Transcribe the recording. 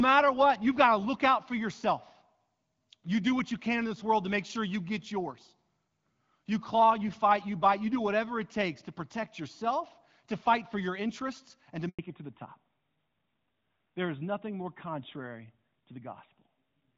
matter what, you've got to look out for yourself. You do what you can in this world to make sure you get yours. You claw, you fight, you bite, you do whatever it takes to protect yourself, to fight for your interests, and to make it to the top. There is nothing more contrary to the gospel.